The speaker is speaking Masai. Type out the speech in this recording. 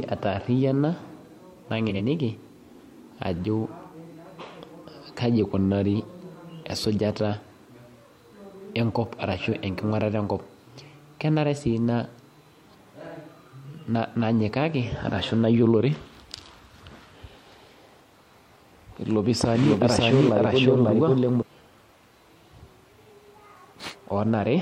ataariyiana nataaniki ajo kaji eikunari esujata enkop ashu kaji eikunari esajata enkop lenare sii nayiolo ilopisaani lemurua